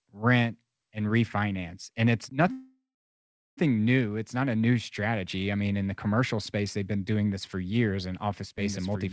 rent, and refinance. And it's nothing new. It's not a new strategy. I mean, in the commercial space, they've been doing this for years in office space and multifamily and things like that.